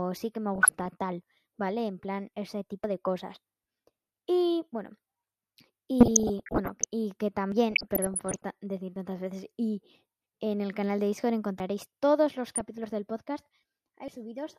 sí que me gusta tal, ¿vale? En plan ese tipo de cosas. Y bueno, y bueno, y que también, perdón por decir tantas veces, y en el canal de Discord encontraréis todos los capítulos del podcast ahí subidos,